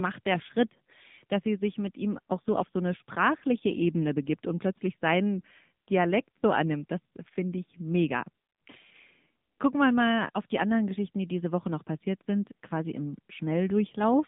macht der Schritt? Dass sie sich mit ihm auch so auf so eine sprachliche Ebene begibt und plötzlich seinen Dialekt so annimmt. Das finde ich mega. Gucken wir mal auf die anderen Geschichten, die diese Woche noch passiert sind, quasi im Schnelldurchlauf.